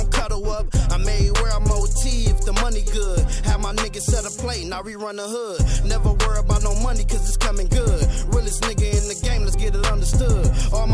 don't cuddle up. I made where i motif if the money good. Have my niggas set a plate, now rerun the hood. Never worry about no money, cause it's coming good. Realest nigga in the game, let's get it understood. All my